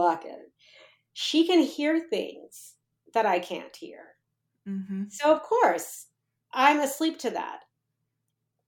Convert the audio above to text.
Locket, she can hear things that I can't hear. Mm-hmm. So, of course, I'm asleep to that.